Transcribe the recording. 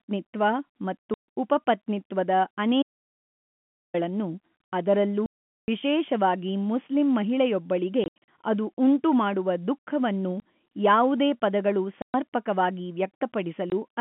ಮತ್ತು ಉಪಪತ್ನಿತ್ವದ ಪಿಡುಗುಗಳನ್ನು, ಅದರಲ್ಲೂ ವಿಶೇಷವಾಗಿ ಮುಸ್ಲಿಂ ಮಹಿಳೆಯೊಬ್ಬಳಿಗೆ ಅದು ಉಂಟುಮಾಡುವ ದುಃಖವನ್ನು ಯಾವುದೇ ಪದಗಳು ಸಮರ್ಪಕವಾಗಿ ವ್ಯಕ್ತಪಡಿಸಲು